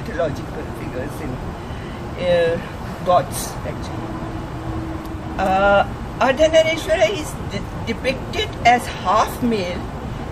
mythological figures in uh, gods actually. Uh, is de depicted as half male